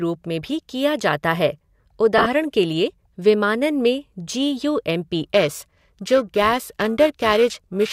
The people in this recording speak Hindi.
रूप में भी किया जाता है, उदाहरण के लिए विमानन में G U M P S, जो गैस अंडरकैरेज